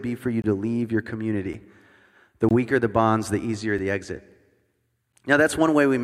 be for you to leave your community? The weaker the bonds, the easier the exit. Now, that's one way we